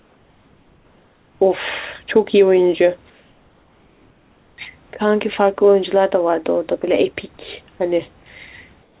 Of çok iyi oyuncu. Kanki farklı oyuncular da vardı orada böyle epik. Hani